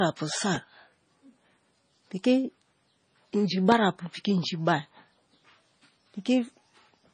apu so̠, piki inji bara apu piki inji bai